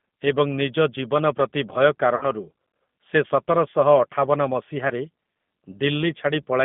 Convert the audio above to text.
ଏବଂ ନିଜ ଜୀବନ ପ୍ରତି ଭୟ କାରଣରୁ ସେ ସତରଶହ ଅଠାବନ ମସିହାରେ ଦିଲ୍ଲୀ ଛାଡ଼ି